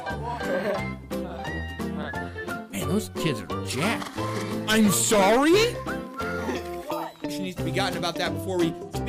those kids are jacked. I'm sorry? She needs to be gotten about that before we speak